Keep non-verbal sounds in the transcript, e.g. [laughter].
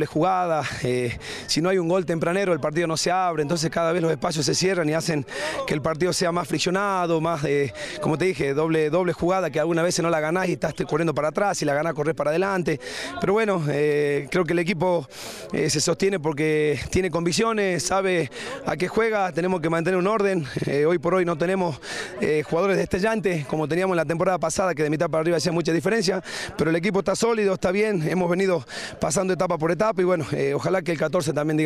jugada, [laughs] eh, si no hay un gol tempranero el partido no se abre, entonces cada vez los espacios se cierran y hacen que el partido sea más friccionado, más, eh, como te dije, doble, jugada que alguna vez no la ganás y estás corriendo para atrás, y la ganás correr para adelante, pero bueno, creo que el equipo se sostiene porque tiene convicciones, sabe a qué juega, tenemos que mantener un orden, hoy por hoy no tenemos jugadores destellantes como teníamos la temporada pasada que de mitad para arriba hacía mucha diferencia, pero el equipo está sólido, está bien, hemos venido pasando etapa por etapa y bueno, eh, ojalá que el 14 también